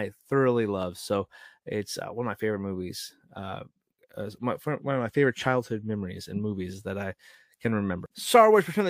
thoroughly love. So it's uh, one of my favorite movies. Uh, my, one of my favorite childhood memories and movies that I can remember. Star Wars Return of